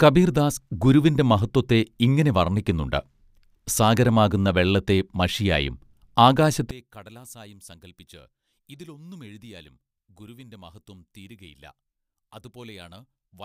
കബീർ ദാസ് ഗുരുവിന്റെ മഹത്വത്തെ ഇങ്ങനെ വർണ്ണിക്കുന്നുണ്ട് സാഗരമാകുന്ന വെള്ളത്തെ മഷിയായും ആകാശത്തെ കടലാസായും സങ്കൽപ്പിച്ച് ഇതിലൊന്നും എഴുതിയാലും ഗുരുവിന്റെ മഹത്വം തീരുകയില്ല അതു പോലെയാണ്